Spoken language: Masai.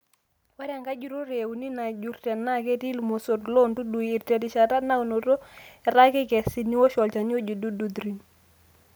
Ore enkae jurrore euni naa ijurr tenaa ketii ilmosorr loo ndudui terishata naoto etaa keikesi, niwosh olchani oji Duduthrin®️